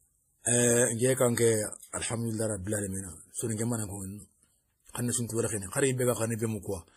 nké kan ké alhamdoulilahi rabi alamina soninké nbana nkoŋini no, khané sounta wolikhi néye, kharibéga khané ké moukouwa,